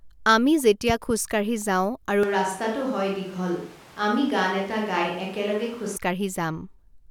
আমি যেতিয়া খোজ কাঢ়ি যাওঁ আৰু ৰাস্তাটো হয় দীঘল, আমি গান এটা গাই একেলগে খোজ কাঢ়ি যাম৷